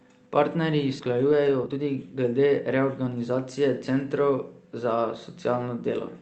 Partnerji usklajujejo tudi glede reorganizacije centrov za socialno delo.